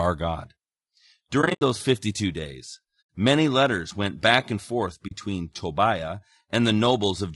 our God. During those 52 days, many letters went back and forth between Tobiah and the nobles of